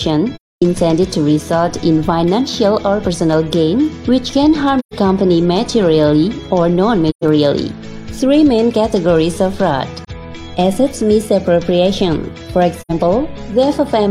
intended to result in financial or personal gain, which can harm company materially or non-materially. Three main categories of fraud. Assets misappropriation. For example, theft of